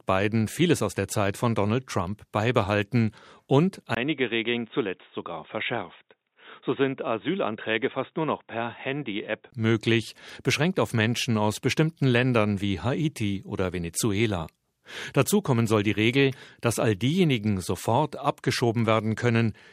Biden vieles aus der Zeit von Donald Trump beibehalten und einige Regeln zuletzt sogar verschärft. So sind Asylanträge fast nur noch per Handy-App möglich, beschränkt auf Menschen aus bestimmten Ländern wie Haiti oder Venezuela. Dazu kommen soll die Regel, dass all diejenigen sofort abgeschoben werden können,